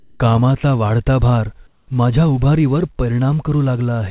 कामाचा वाढता भार माझ्या उभारीवर परिणाम करू लागला आहे.